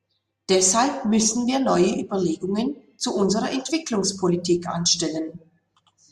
Deshalb müssen wir neue Überlegungen zu unserer Entwicklungspolitik anstellen.